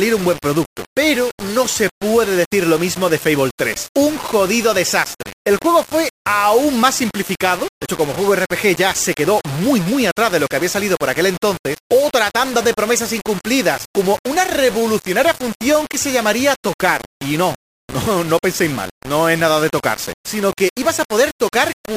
salir un buen producto. Pero no se puede decir lo mismo de Fable 3. Un jodido desastre. El juego fue aún más simplificado, de hecho como juego RPG ya se quedó muy muy atrás de lo que había salido por aquel entonces, otra tanda de promesas incumplidas, como una revolucionaria función que se llamaría tocar. Y no, no, no penséis mal, no es nada de tocarse. Sino que ibas a poder tocar